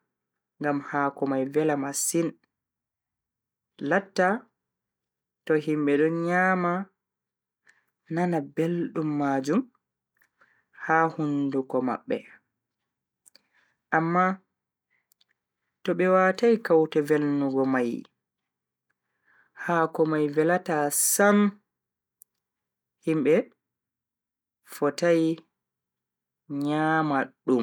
ngam haako mai vela masin latta to himbe do nyama nana beldum majum ha hunduko mabbe. Amma to be watai kaute velnugo mai, haako mai velata sam himbe fotai nyama dum.